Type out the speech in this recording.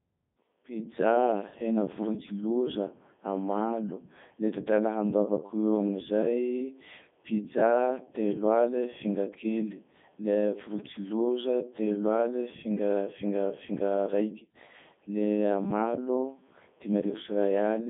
Pizza, hena vorotsiloza, amalo. Le ty drala andoavako amizay, pizza telo aly finga kely. Le Vorotsiloza telo aly finga-finga-finga raike. Le amalo dimy arivo sy ray ale